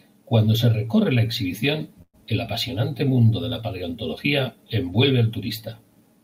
Cuando se recorre la exhibición, el apasionante mundo de la paleontología envuelve al turista.